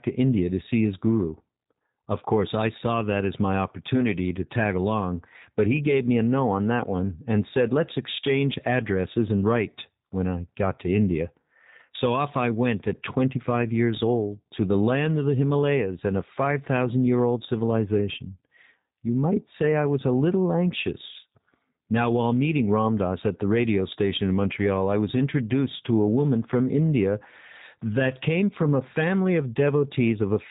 to India to see his guru. Of course, I saw that as my opportunity to tag along, but he gave me a no on that one and said, let's exchange addresses and write when I got to India. So off I went at 25 years old to the land of the Himalayas and a 5,000 year old civilization. You might say I was a little anxious now, while meeting Ram Dass at the radio station in Montreal, I was introduced to a woman from India that came from a family of devotees of a